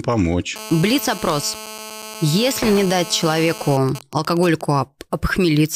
помочь. Блиц-опрос. Если не дать человеку, алкоголику, опохмелиться,